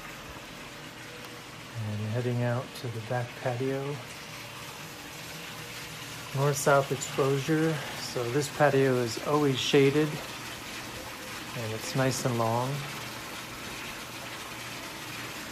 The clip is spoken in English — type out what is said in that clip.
And heading out to the back patio north-south exposure so this patio is always shaded and it's nice and long.